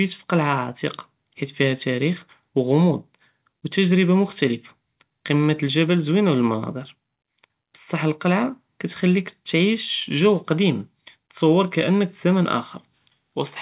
פקלעה עטיקה, חית פיהא תאריח ו ג'ומוד' ו ת'ג'רבה מוכתלפה, קמת אלג'בל זוינה ו אלמנאזר בסח אלקלעה קתחליק תעיש ג'ו קדים, תתסור אנכ פי ג'ו אחר ווסט